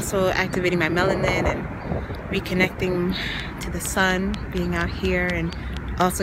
also activating my melanin and reconnecting to the sun, being out here and also